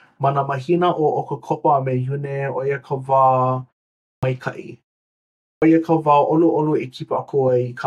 Ma nā mahina ʻo ʻOkakopa a me Iune ʻoia ka wā maikaʻi. ʻoia ka wā ʻoluʻolu e kipa aku ai i ka